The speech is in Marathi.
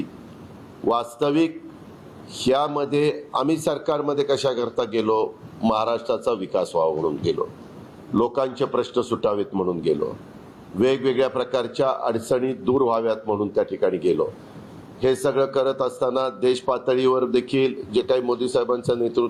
वास्तविक ह्यामध्ये आम्ही सरकारमध्ये करता गेलो महाराष्ट्राचा विकास व्हावा म्हणून गेलो लोकांचे प्रश्न सुटावेत म्हणून गेलो वेगवेगळ्या प्रकारच्या अडचणी दूर व्हाव्यात म्हणून त्या ठिकाणी गेलो हे सगळं करत असताना देश पातळीवर देखील जे काही मोदी साहेबांचं नेतृत्व